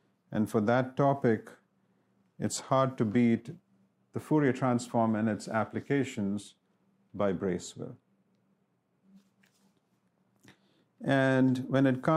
And for that topic, it's hard to beat the Fourier transform and its applications by Bracewell. And when it